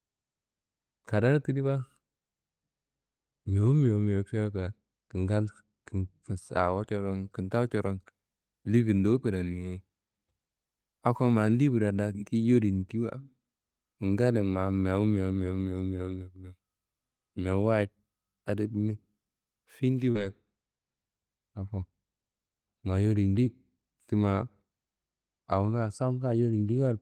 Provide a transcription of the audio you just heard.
Kadaro tidi ba, mewu mewu mewu fiyaka. Kingal awo coron kintawu coron livir ndowu kranimi yeyi. Ako ma livira da ki yoru yindiwa, kingallin ma mewu mewu mewu mewu mewu mewu mewu. Mewu wayi adi me, findi wayi ako ma yor yindi ti ma awo la safnga yor yindi wayi